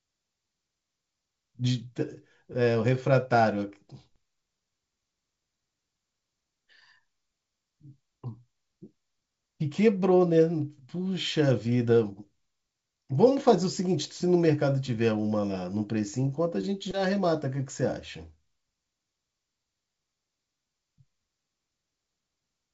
De- é, o refratário. Que quebrou, né? Puxa vida. Vamos fazer o seguinte, se no mercado tiver uma lá no precinho, enquanto a gente já arremata, o que que você acha?